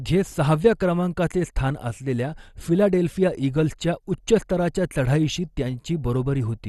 मध्ये सहाव्या क्रमांकाचे स्थान असलेल्या फिलाडेल्फिया ईगल्सच्या उच्च स्तराच्या चढाईशी त्यांची बरोबरी होती.